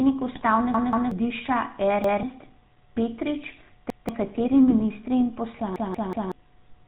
ustavnega sodišča Ernest Petrič ter nekateri ministri in poslanci.